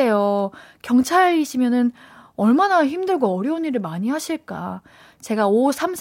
멋지세요. 경찰이시면은 얼마나 힘들고 어려운 일을 많이 하실까. 제가